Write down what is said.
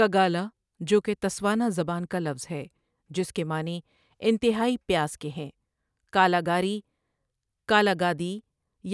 کگالا جو کہ تسوانا زبان کا لفظ ہے جس کے معنی انتہای پیاس کے ہیں کالاگاری کالاگادی